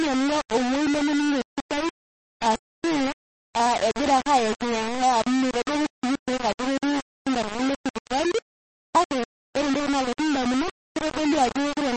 ele omuoi, lemening'ito esidai, ashu egira ake ayeng'iyeng'a, amu mitodolu sii irkeek ajo ketii isindanoni le sipitali. kake ore entoki naalotu damunot, kitodolu ajo kegira